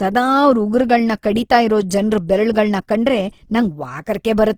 ಸದಾ ಅವ್ರ್ ಉಗ್ರುಗಳ್ನ ಕಡೀತಾ ಇರೋ ಜನ್ರ್ ಬೆರಳ್ಗಳ್ನ ಕಂಡ್ರೇ ನಂಗ್ ವಾಕರಿಕೆ ಬರುತ್ತೆ.